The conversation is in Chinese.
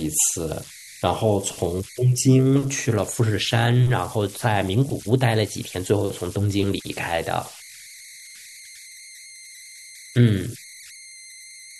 一次，然后从东京去了富士山，然后在名古屋待了几天，最后从东京离开的。嗯